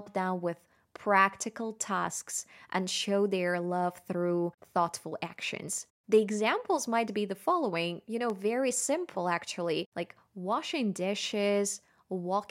them with practical tasks and show their love through thoughtful actions. The examples might be the following, you know, very simple actually, like washing dishes, walking